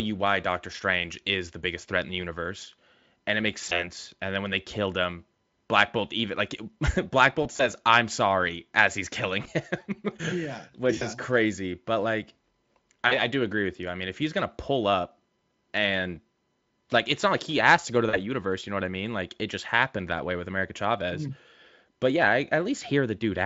you why Doctor Strange is the biggest threat in the universe and it makes sense. And then when they killed him, Black Bolt even like Black Bolt says I'm sorry as he's killing him. yeah. Which is crazy, but like I, I do agree with you. I mean, if he's gonna pull up and like it's not like he asked to go to that universe, you know what I mean? Like it just happened that way with America Chavez. Mm. But yeah, I, at least hear the dude